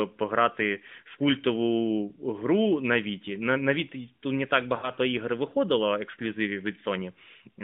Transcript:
пограти в культову гру на Віті. На на Віті тут не так багато ігор виходило, ексклюзивів від Sony.